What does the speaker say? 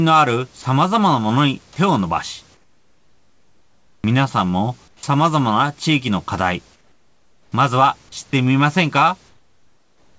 のある様々なものに手を伸ばし、皆さんも様々な地域の課題、まずは知ってみませんか